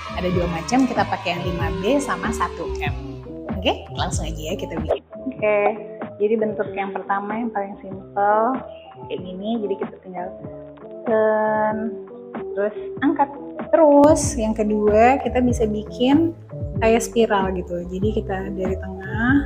Ada dua macam, kita pakai yang 5B sama 1M. Oke, langsung aja ya kita bikin. Oke, jadi bentuk yang pertama yang paling simple kayak gini, jadi kita tinggal tekan terus angkat terus yang kedua kita bisa bikin kayak spiral gitu jadi kita dari tengah